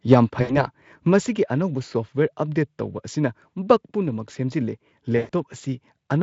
ꯌꯥꯝ ꯐꯩꯅꯥ, ꯃꯁꯤꯒꯤ ꯑꯅꯧꯕ ꯁꯣꯐꯠꯋꯦꯌꯔ ꯑꯞꯗꯦꯠ ꯇꯧꯕ ꯑꯁꯤꯅ ꯕꯒ ꯄꯨꯝꯅꯃꯛ ꯁꯦꯝꯖꯤꯜꯂꯦ꯫ ꯂꯦꯞꯇꯣꯞ ꯑꯁꯤ